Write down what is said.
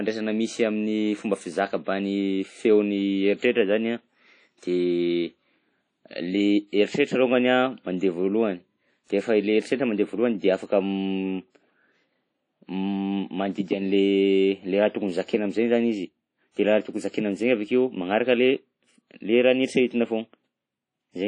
Fifandraisana misy amin'ny fomba fizaka mban'ny feon'ny eritreritra zany a de le eritreritra alongany a mandeha voalohany de efa le eritreritra mandeha voalohany de afaka m- m- mandidy an'le le raha tokony ho zakaina am'zay izy de raha tokony zakaina am'zainy avy akeo magnaraka le le raha nieritreretina foagna, zay.